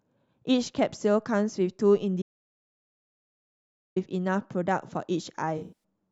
each capsule comes with two individually with enough product for each eye